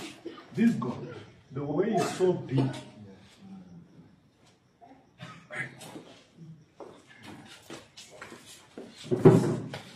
this God, the way is so deep. Thank you.